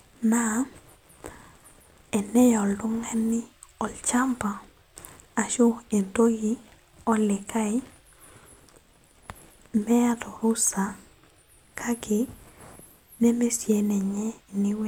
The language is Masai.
na eneya oltung'ani olchamba ashu entoki olikae meeta orusa. kake neme sii enenye